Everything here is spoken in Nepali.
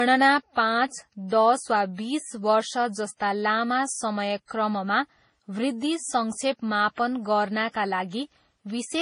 गणना पाँच, दस वा बिस वर्ष जस्ता लामा समय क्रममा वृद्धि सङ्क्षेप मापन गर्नाका लागि विशेष